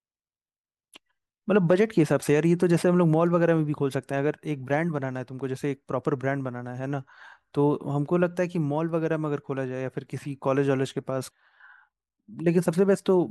मतलब बजट के हिसाब से यार ये तो जैसे हम लोग मॉल वगैरह में भी खोल सकते हैं अगर एक ब्रांड बनाना है तुमको जैसे एक प्रॉपर ब्रांड बनाना है ना तो हमको लगता है कि मॉल वगैरह में अगर खोला जाए या फिर किसी कॉलेज वॉलेज के पास लेकिन सबसे बेस्ट तो